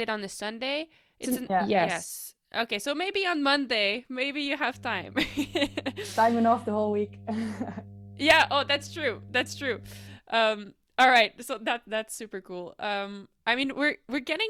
it on the Sunday? It's an, yeah. yes. yes. Okay, so maybe on Monday, maybe you have time. time enough the whole week. yeah. Oh, that's true. That's true. Um, all right. So that that's super cool. Um, I mean, we're we're getting